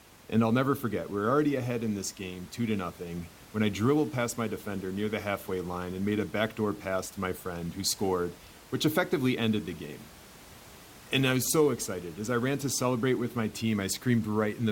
And I'll never forget, we were already ahead in this game, two to nothing, when I dribbled past my defender near the halfway line and made a backdoor pass to my friend who scored, which effectively ended the game. And I was so excited. As I ran to celebrate with my team, I screamed right in the